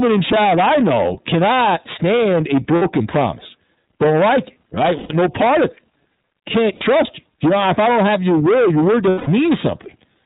and child I know cannot stand a broken promise. Don't like it, right? no part of it. Can't trust you. If you know, if I don't have your word, your word doesn't mean something.